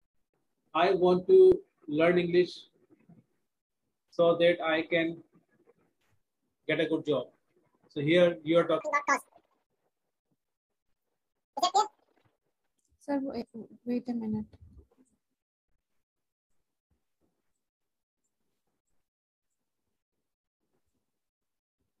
I want to learn English so that I can get a good job. So here you are talking about cause. Is that clear? Sir, wait, a minute.